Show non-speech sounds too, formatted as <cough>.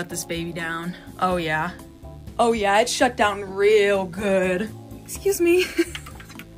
this baby down. Oh, yeah. Oh, yeah, it shut down real good. Excuse me. <laughs>